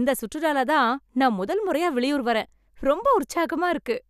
இந்த சுற்றுலால தான் நான் முதல் முறையா வெளியூர் வரேன். ரொம்ப உற்சாகமா இருக்கு.